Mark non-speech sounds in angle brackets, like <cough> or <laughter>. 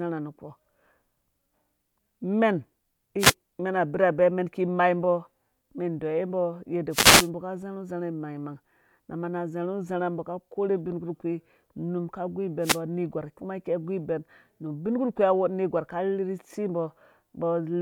zharha nu mɛn <hesitation> mɛn abirhabe mɛn ki mai mbɔ mɛn deyiwe mbɔ yadda kpurkpii mbɔ ka zharhu zharha mangmang na. mana zharhu zharha mbɔ ka korhe ubin kpurkpii num ka gu ibɛn mbɔ nerhgwer kuma kei gu ibɛn nu ubin kpurkpii. anerhgwar ka rherhe nitsi mbɔ mbɔ